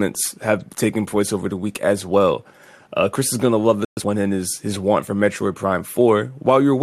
have taken place over the week as well. Uh, Chris is going to love this one and his, his want for Metroid Prime 4. While you're